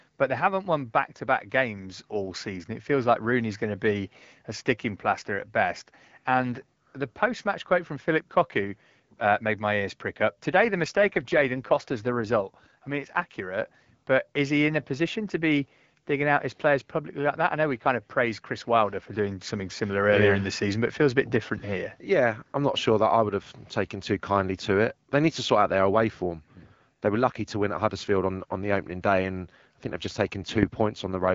but they haven't won back to back games all season. It feels like Rooney's going to be a sticking plaster at best. And the post match quote from Phillip Cocu uh, made my ears prick up. Today, the mistake of Jayden cost us the result. I mean, it's accurate, but is he in a position to be digging out his players publicly like that? I know we kind of praised Chris Wilder for doing something similar earlier yeah. in the season, but it feels a bit different here. Yeah, I'm not sure that I would have taken too kindly to it. They need to sort out their away form. They were lucky to win at Huddersfield on, on the opening day, and I think they've just taken two points on the road